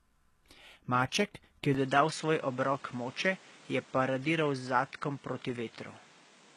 Maček, ki je dodal svoj obrok moče, je paradiral z zadkom proti vetru.